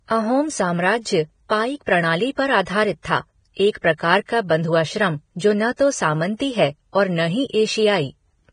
अहोम साम्राज्य पाइक प्रणाली पर आधारित था, एक प्रकार का बंधुआ श्रम जो न तो सामंती है और न ही एशियाई।